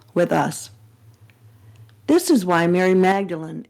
with us. This is why Mary Magdalene